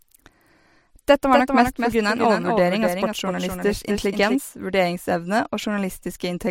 Dette var nok mest på grunn av en overvurdering av sportsjournalisters intelligens, vurderingsevne og journalistiske